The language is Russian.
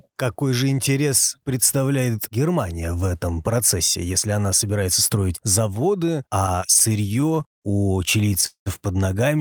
Какой же интерес представляет Германия в этом процессе, если она собирается строить заводы, а сырье у чилийцев под ногами?